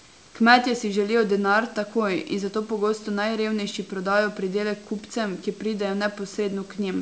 Kmetje si želijo denar takoj in zato pogosto najrevnejši prodajo pridelek kupcem, ki pridejo neposredno k njim.